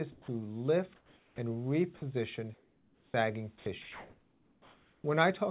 is to lift and reposition sagging tissue. When I talk